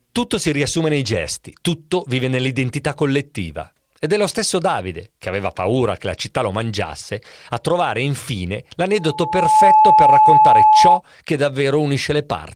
Tutto si riassume nei gesti, tutto vive nell'identità collettiva. Ed è lo stesso Davide, che aveva paura che la città lo mangiasse, a trovare infine l'aneddoto perfetto per raccontare ciò che davvero unisce le parti.